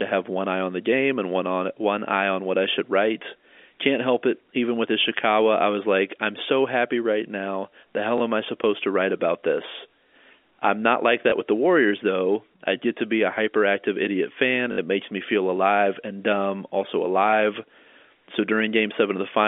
to have one eye on the game and one on one eye on what I should write. Can't help it. Even with Ishikawa, I was like, I'm so happy right now. The hell am I supposed to write about this? I'm not like that with the Warriors, though. I get to be a hyperactive idiot fan. It makes me feel alive and dumb, also alive. So during game seven of the